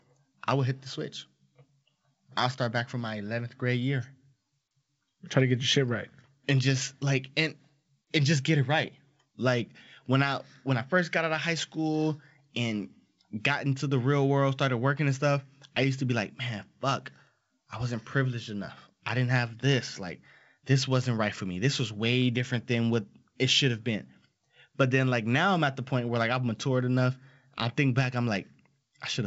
I will hit the switch. I'll start back from my 11th grade year try to get your shit right and just like and and just get it right like when i when i first got out of high school and got into the real world started working and stuff i used to be like man fuck i wasn't privileged enough i didn't have this like this wasn't right for me this was way different than what it should have been but then like now i'm at the point where like i've matured enough i think back i'm like i should have